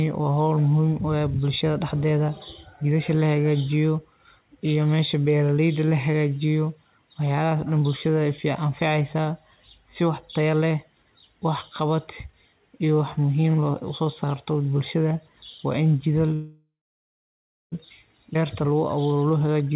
waxay uficantahay beeraleyda sii aay wax tayaleh usosaran,